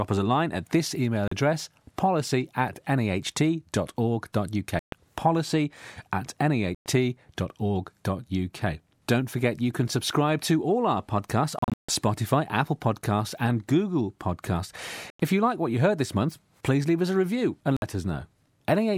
drop us a line at this email address policy at naht.org.uk policy at naht.org.uk. Don't forget you can subscribe to all our podcasts on Spotify, Apple Podcasts, and Google Podcasts. If you like what you heard this month, please leave us a review and let us know. NAHT